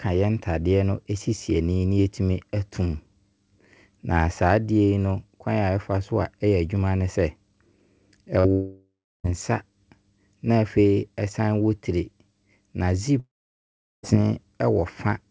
yɛn ntadeɛ no ɛsisi ani na yɛtumi to mu. Na saa adeɛ yi no kwan a ɛfa so a ɛyɛ adwuma ne sɛ ɛwɔ nsa na afei ɛsane wɔ tire. Na zip see, ɛwɔ fa